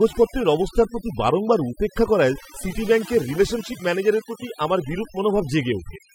কাগজপত্রের অবস্থার প্রতি বারংবার উপেক্ষা করায় সিটিব্যাঙ্কের রিলেশনশিপ ম্যানেজারের প্রতি আমার বিরূপ মনোভাব জেগে ওঠে।